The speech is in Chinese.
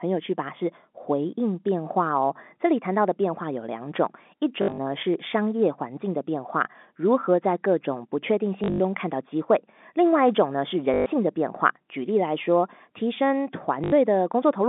很有趣吧？是回应变化哦。这里谈到的变化有两种，一种呢是商业环境的变化，如何在各种不确定性中看到机会；另外一种呢是人性的变化。举例来说，提升团队的工作投